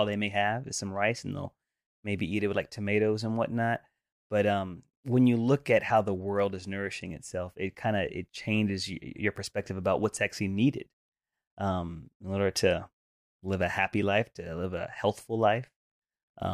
they may have is some rice, and they'll maybe eat it with like tomatoes and whatnot. But um, when you look at how the world is nourishing itself, it kind of it changes your perspective about what's actually needed um, in order to live a happy life, to live a healthful life.